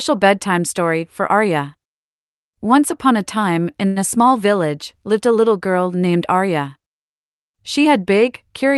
bedtime story for Arya. Once upon a time, in a small village, lived a little girl named Arya. She had big, curious